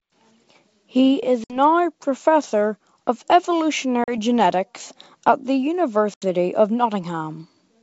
He is now Professor of evolutionary genetics at the University of Nottingham.